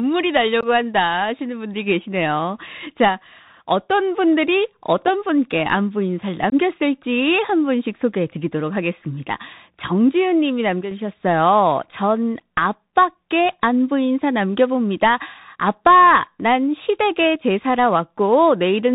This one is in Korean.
눈물이 날려고 한다 하시는 분들이 계시네요. 자, 어떤 분들이 어떤 분께 안부 인사를 남겼을지 한 분씩 소개해 드리도록 하겠습니다. 정지은 님이 남겨주셨어요. 전앞 아빠께 안부 인사 남겨봅니다. 아빠, 난 시댁에 제사라 왔고, 내일은